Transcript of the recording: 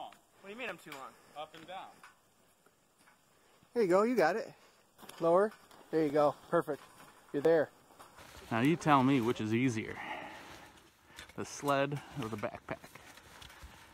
long. What do you mean I'm too long? Up and down. There you go, you got it. Lower. There you go. Perfect. You're there. Now you tell me which is easier, the sled or the backpack.